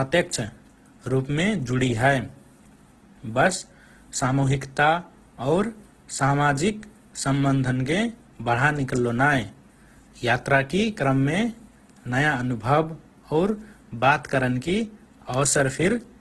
प्रत्यक्ष रुपमे जुडी हए । बस सामूहिकता और सामाजिक सम्बन्धन्के बढान इकल्लो नाए यात्राकि क्रममे नया अनुभव और बात करनकि अवसर फिर